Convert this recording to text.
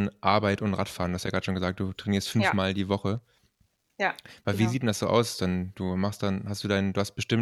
Arbeit und Radfahren. Du hast ja gerade schon gesagt, du trainierst fünfmal ja. die Woche. Ja. Weil genau. wie sieht denn das so aus? Dann du machst dann, hast du dein, du hast bestimmt,